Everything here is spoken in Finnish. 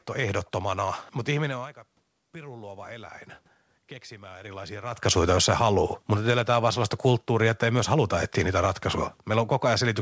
vaihtoehdottomana, mutta ihminen on aika luova eläin keksimään erilaisia ratkaisuja, jos se haluaa. Mutta tämä on vaan sellaista kulttuuria, että ei myös haluta etsiä niitä ratkaisuja. Meillä on koko ajan selityksenä